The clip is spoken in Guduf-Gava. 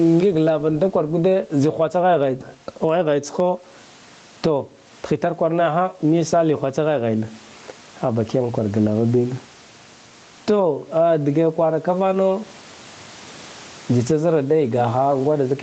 ngig lava nda kwargu de zik nwatsa haya haya tsho to thitar kwarane ha nisa li hwa tsa hayhay ni ah ba kiya ma kwi rga lava bin to dige kwara kamame tsitsa zram da yagaha ngwaɗa zik